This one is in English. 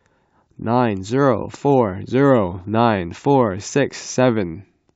nine zero four zero nine four six seven